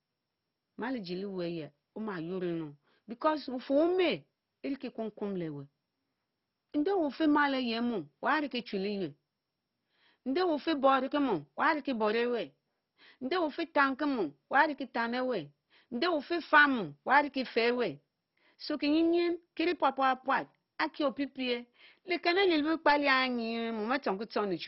maá ́lijie liwuu eyeh oma yuorri inuu because wufurr umeh iriki kumkum leh weh; nde weeh ofima Eyiemom waá nkie chu leyurr? Nde wehh ofi borki mom wariké borieweh? Ndé wéy ofitankimon warike tani éwere? Ndé wéh efifahmom warrh an fáy wéy? So kinyin-nyin kíere pua pua puat akie opiepie; leeken alie libiekper alia nyi mom arẽ